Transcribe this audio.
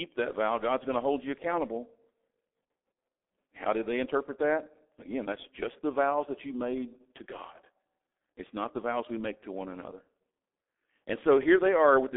that vow. God's going to hold you accountable. How did they interpret that? Again, that's just the vows that you made to God. It's not the vows we make to one another. And so here they are with